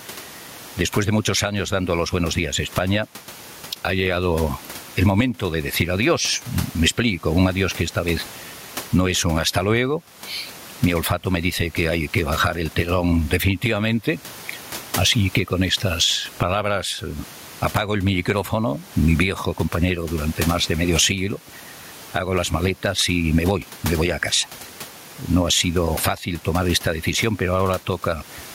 después de muchos años dando los buenos días a España, ha llegado el momento de decir adiós. Me explico, un adiós que esta vez no es un hasta luego. Mi olfato me dice que hay que bajar el telón definitivamente. Así que con estas palabras Apago el micrófono, mi viejo compañero durante más de medio siglo, hago las maletas y me voy, me voy a casa. No ha sido fácil tomar esta decisión, pero ahora toca